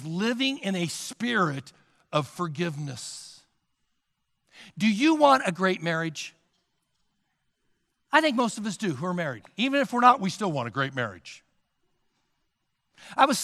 living in a spirit of forgiveness. Do you want a great marriage? I think most of us do who are married. Even if we're not, we still want a great marriage. I was